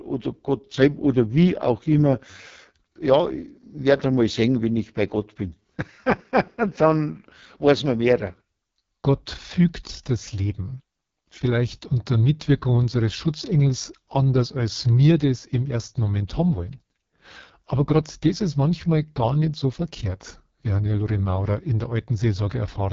oder Gott selbst oder wie auch immer. Ja, ich werde mal sehen, wenn ich bei Gott bin. Dann weiß man mehr. Gott fügt das Leben. Vielleicht unter Mitwirkung unseres Schutzengels anders als mir das im ersten Moment haben wollen. Aber gerade das ist manchmal gar nicht so verkehrt, wie Lore Maurer in der alten Seelsorge erfahren